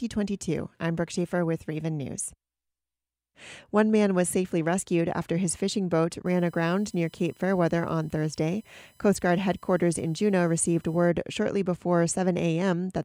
2022. I'm Brooke Schaefer with Raven News. One man was safely rescued after his fishing boat ran aground near Cape Fairweather on Thursday. Coast Guard headquarters in Juneau received word shortly before 7 a.m. that